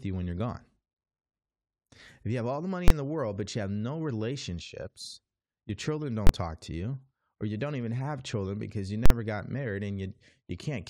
you when you're gone. If you have all the money in the world, but you have no relationships, your children don't talk to you, or you don't even have children because you never got married and you, you can't